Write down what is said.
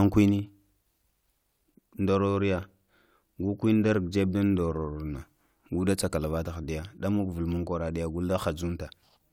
kwini, ndo roringa, gun kunmi nda ruk jeb da ndororo kida tsakalata mn ndiya da muk mun kwaradiya ta ha junta